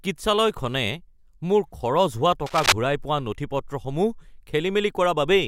চিকিৎসালয়খনে মোৰ খৰচ হোৱা টকা ঘূৰাই পোৱা নথি-পত্ৰসমূহ খেলিমেলি কৰা বাবেই